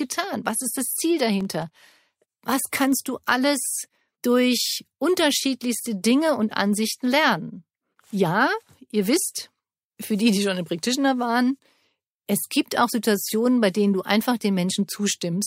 getan? Was ist das Ziel dahinter? was kannst du alles durch unterschiedlichste Dinge und Ansichten lernen? Ja, ihr wisst, für die, die schon im Practitioner waren, es gibt auch Situationen, bei denen du einfach den Menschen zustimmst,